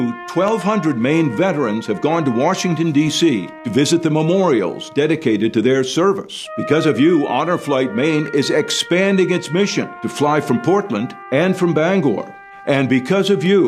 1,200 Maine veterans have gone to Washington, D.C. to visit the memorials dedicated to their service. Because of you, Honor Flight Maine is expanding its mission to fly from Portland and from Bangor. And because of you,